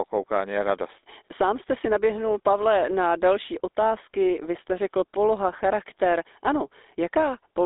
pokoukání a radost. Sám jste si naběhnul, Pavle, na další otázky. Vy jste řekl poloha, charakter. Ano, jaká